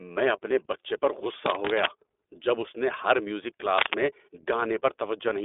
میں اپنے بچے پر غصہ ہو گیا جب اس نے ہر میوزک کلاس میں گانے پر توجہ نہیں